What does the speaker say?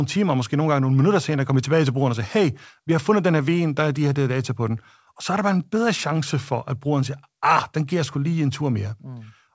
timer, måske nogle gange nogle minutter senere, kom vi tilbage til brugeren og sagde, hey, vi har fundet den her vin, der er de her her data på den. Og så er der bare en bedre chance for, at brugeren siger, ah, den giver jeg sgu lige en tur mere. Mm.